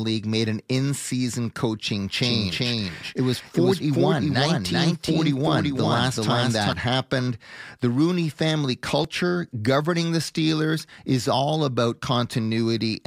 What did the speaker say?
League made an in season coaching change. It was 41, 1941, the last time that happened. The Rooney family culture governing the Steelers is all about continuity